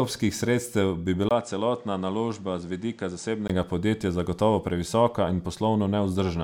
evropskih sredstev bi bila celotna naložba z vidika zasebnega podjetja zagotovo previsoka in poslovno nevzdržna.